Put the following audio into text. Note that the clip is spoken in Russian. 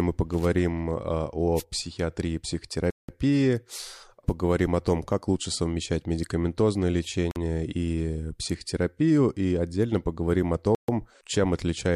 мы поговорим а, о психиатрии и психотерапии, поговорим о том, как лучше совмещать медикаментозное лечение и психотерапию, и отдельно поговорим о том, чем отличается